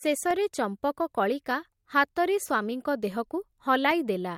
ଶେଷରେ ଚମ୍ପକକଳିକା, ହାତରେ ସ୍ଵାମୀଙ୍କ ଦେହକୁ ହଲାଇ ଦେଲା ।